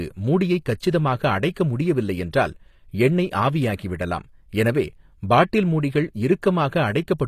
மூடியைக் கச்சிதமாக அடைக்க முடியவில்லை என்றால் எண்ணெய் ஆவியாகிவிடலாம், எனவே பாட்டில் மூடிகள் இறுக்கமாக